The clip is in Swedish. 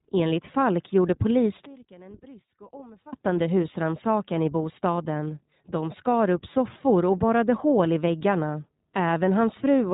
Enligt Falk gjorde polisstyrkan en brysk och omfattande husransakan i bostaden. De skar upp soffor och borrade hål i väggarna. Även hans fru och